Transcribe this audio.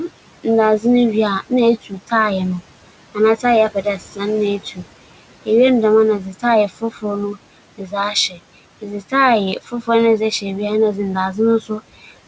sɛ onnkotum aba so a, mebɛdan egya esi hͻ na m'atoa m'akwantu do, ekyir no nna ma